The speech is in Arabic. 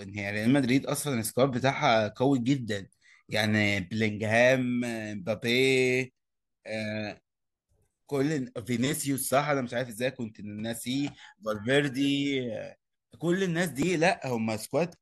ان هي ريال مدريد اصلا السكواد بتاعها قوي جدا يعني بلينجهام آه، مبابي آه، كل فينيسيوس صح انا مش عارف ازاي كنت ناسيه فالفيردي آه، كل الناس دي لا هم سكواد